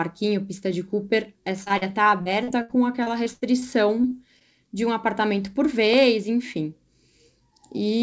parquinho, pista de Cooper. Essa área está aberta com aquela restrição de um apartamento por vez, enfim. E